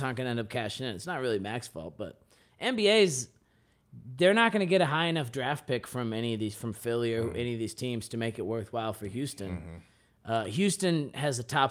aren't going to end up cashing in. It's not really Mack's fault, but NBA's they're not going to get a high enough draft pick from any of these from Philly or mm-hmm. any of these teams to make it worthwhile for Houston. Uh, Houston has a top